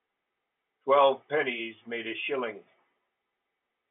Twelve pennies made a shilling,